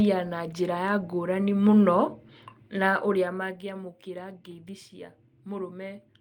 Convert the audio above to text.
na njĩra ya ngũrani mũno, na ũrĩa mangĩamũkĩra ngeithi cia mũrũme